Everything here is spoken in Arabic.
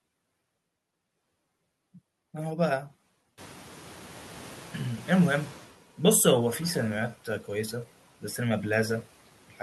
اهو بقى المهم بص هو في سينمات كويسه زي سينما بلازا الحاجات